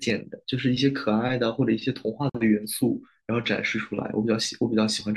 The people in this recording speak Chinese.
简单，就是一些可爱的或者一些童话的元素，然后展示出来。我比较喜我比较喜欢这